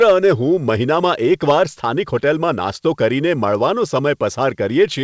અને હું મહિનામાં એકવાર સ્થાનિક હોટલમાં નાસ્તો કરીને મળવાનો સમય પસાર કરીએ